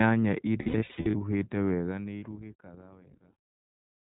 Nyaya irĩa ciĩruhĩte wega nĩirugĩkaga wega